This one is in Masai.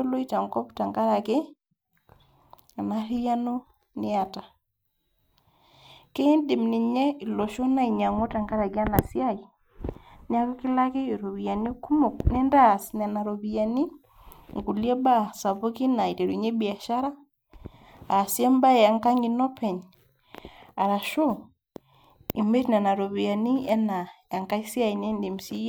tenkop tenkaraki, enarriyiano niata. Kidim ninye iloshon ainyang'u tenkaraki enasiai, neku kilaki iropiyiani kumok, nintas nena ropiyiani kulie baa sapukin aiterunye biashara, asie ebae enkang ino openy, ashu, imir nena ropiyiani enaa enkai siai nidim si